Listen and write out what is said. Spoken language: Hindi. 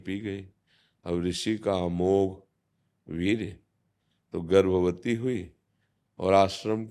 पी गई अब ऋषि का अमोघ वीर तो गर्भवती हुई और आश्रम